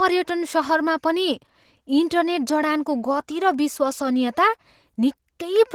पर्यटन सहरमा पनि इन्टरनेट जडानको गति र विश्वसनीयता निकै